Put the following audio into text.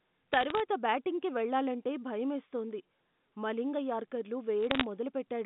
తర్వాత బ్యాటింగ్కి వెళ్లాలంటే భయమేస్తోంది. మలింగ యార్కర్లు వేయడం మొదలుపెట్టాడు,